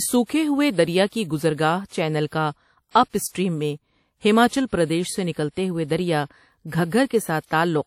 سُوکھے ہوئے دریا کی گزرگاہ چینل کا اپ سٹریم میں ہماچل پردیش سے نکلنے والے دریا گھگھر کے ساتھ تعلق